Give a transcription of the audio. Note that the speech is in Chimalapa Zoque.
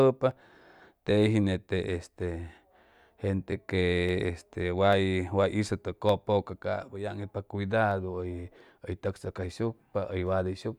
togo tej jente este gojte que que est gojay istuto copeca cab bj ajtlpa cujdadu bj ot loc toscajucpa oy wadojshucpa